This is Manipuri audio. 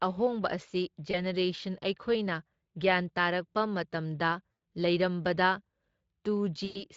ꯑꯍꯣꯡꯕ ꯑꯁꯤ ꯖꯦꯅꯦꯔꯦꯁꯟ ꯑꯩꯈꯣꯏꯅ ꯒ꯭ꯌꯥꯟ ꯇꯥꯔꯛꯄ ꯃꯇꯝꯗ ꯂꯩꯔꯝꯕꯗ ꯇꯨ ꯖꯤ